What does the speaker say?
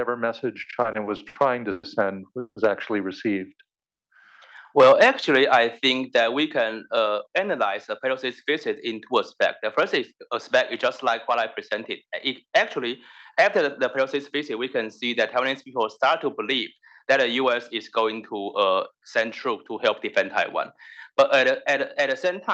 whatever message China was trying to send was actually received. Well, actually, I think that we can uh, analyze the Pelosi's visit in two aspects. The first aspect is just like what I presented. It, actually, after the, Pelosi Pelosi's visit, we can see that Taiwanese people start to believe that the U.S. is going to uh, send troops to help defend Taiwan. But at, at, at the same